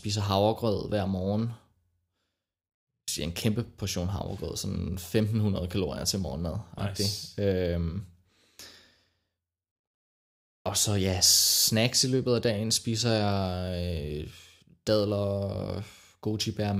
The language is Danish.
spiser havregrød hver morgen siger, en kæmpe portion havregrød, sådan 1500 kalorier til morgenmad. Nice. Øhm, og så ja, snacks i løbet af dagen spiser jeg øh, dadler, goji bær,